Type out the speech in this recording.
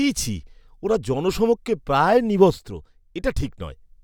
ছিঃ! ওঁরা জনসমক্ষে প্রায় নিবস্ত্র। এটা ঠিক নয়।